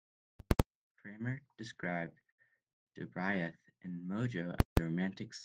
Kramer described Jobriath in Mojo a romantic